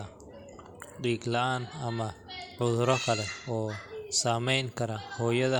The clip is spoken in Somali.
dhiig la’aan, ama cudurro kale oo saameyn kara hooyada